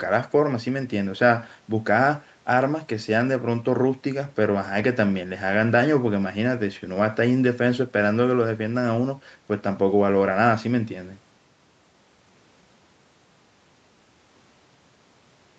las formas, ¿sí me entiendes? O sea, buscar armas que sean de pronto rústicas, pero, ajá, que también les hagan daño, porque imagínate, si uno va a estar indefenso esperando que lo defiendan a uno, pues tampoco valora nada, ¿sí me entiendes?